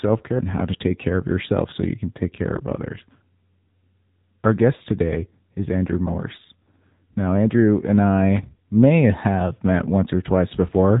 self care and how to take care of yourself so you can take care of others. Our guest today is Andrew Morse. Now, Andrew and I may have met once or twice before.